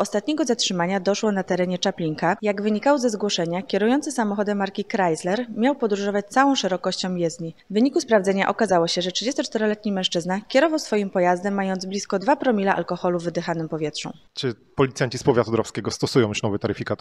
ostatniego zatrzymania doszło na terenie Czaplinka. Jak wynikało ze zgłoszenia, kierujący samochodem marki Chrysler miał podróżować całą szerokością jezdni. W wyniku sprawdzenia okazało się, że 34-letni mężczyzna kierował swoim pojazdem mając blisko 2 promile alkoholu w wydychanym powietrzu. Czy policjanci z powiatu drawskiego stosują już nowy taryfikator?